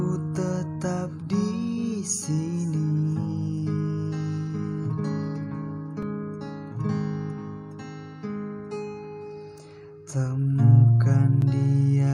Temukan dia